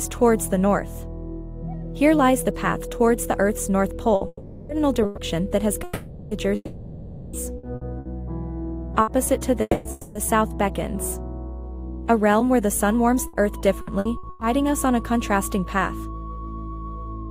towards the north. Here lies the path towards the Earth's North Pole, cardinal direction that has voyagers Opposite to this, south beckons. A realm where the sun warms the earth differently, guiding us on a contrasting path.